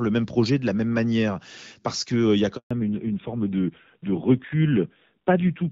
le même projet de la même manière parce qu'il y a quand même une, forme de recul pas du tout